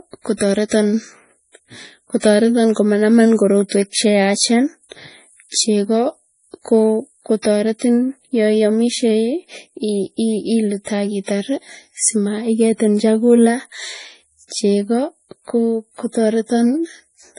kotoreton kotoreton komanaman korotwek cheyachen. Chego koo kotoretin yaiamishei ii ilutakitari simaiketin chakula. Chego koo kotareton